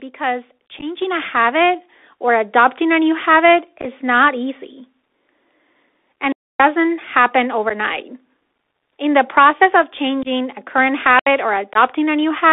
because changing a habit or adopting a new habit is not easy. And doesn't happen overnight. In the process of changing a current habit or adopting a new